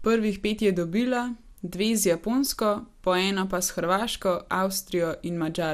Prvih pet je dobila, dve z Japonsko, po eno pa s Hrvaško, Avstrijo in